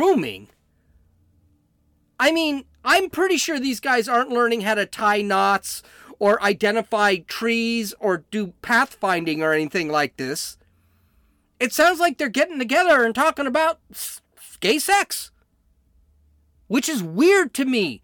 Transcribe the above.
grooming. I mean, I'm pretty sure these guys aren't learning how to tie knots or identify trees or do pathfinding or anything like this. It sounds like they're getting together and talking about gay sex, which is weird to me